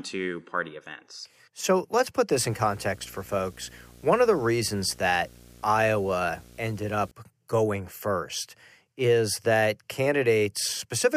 to party events. So let's put this in context for folks. One of the reasons that Iowa ended up going first is that candidates, specifically,